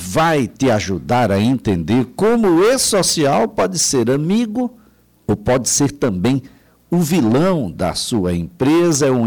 vai te ajudar a entender como o e-social pode ser amigo ou pode ser também o vilão da sua empresa. É um